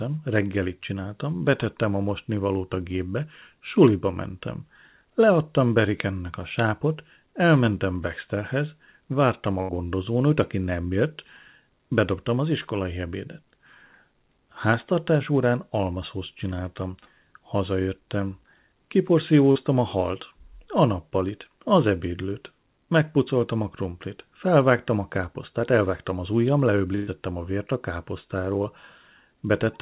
reggelit csináltam, betettem a mosnivalót a gépbe, suliba mentem. Leadtam Berikennek a sápot, elmentem Baxterhez, vártam a gondozónőt, aki nem jött, bedobtam az iskolai ebédet. Háztartás órán almaszhoz csináltam. Hazajöttem. Kiporszívóztam a halt, a nappalit, az ebédlőt. Megpucoltam a krumplit, felvágtam a káposztát, elvágtam az ujjam, leöblítettem a vért a káposztáról, betettem